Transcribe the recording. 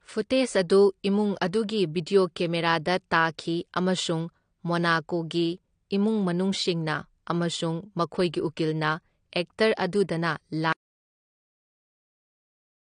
footage ꯑꯗꯨ ꯏꯃꯨꯡ ꯑꯗꯨꯒꯤ ꯚꯤꯗ꯭ꯌꯣ ꯀꯦꯃꯦꯔꯥꯗ ꯇꯥꯈꯤ ꯑꯃꯁꯨꯡ ꯃꯣꯅꯥꯀꯣꯒꯤ ꯏꯃꯨꯡ ꯃꯅꯨꯡꯁꯤꯡꯅ ꯑꯃꯁꯨꯡ ꯃꯈꯣꯢꯒꯤ ꯎꯀꯤꯜꯅ ꯑꯦꯛꯇꯔ ꯑꯗꯨꯗꯅ